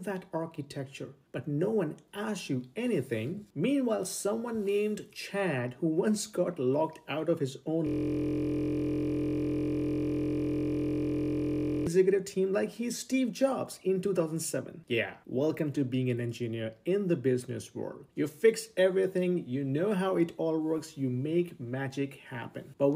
that architecture, but no one asked you anything? Meanwhile, someone named Chad, who once got locked out of his own executive team like he's Steve Jobs in 2007. Yeah, welcome to being an engineer in the business world. You fix everything, you know how it all works, you make magic happen. But